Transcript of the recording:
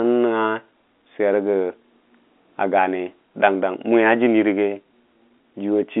nən nəngnga swer rəgə dang dang me mwe jən jərə dang